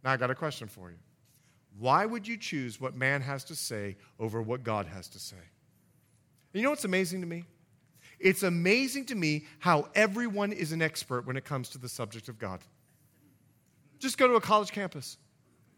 Now, I got a question for you. Why would you choose what man has to say over what God has to say? you know what's amazing to me? It's amazing to me how everyone is an expert when it comes to the subject of God. Just go to a college campus,